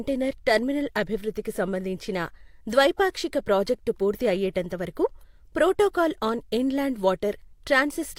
container terminal అభివృద్ధి కి సంబంధించిన ద్వైపాక్షిక ప్రాజెక్టు పూర్తి అయ్యేటంత వరకు protocol on inland water transit